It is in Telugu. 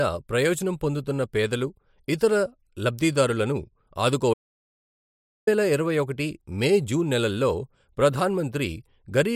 ప్రయోజనం పొందుతున్న పేదలు, ఇతర లబ్ధిదారులను ఆదుకోవడానికి రెండువేల ఇరవై ఒకటి మే, జూన్ నెలల్లో ప్రధాన్ మంత్రి గరీబ్